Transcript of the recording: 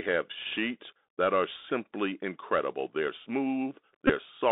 have sheets that are simply incredible. They're smooth, they're